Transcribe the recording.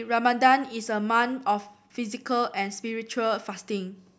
Ramadan is a month of physical and spiritual fasting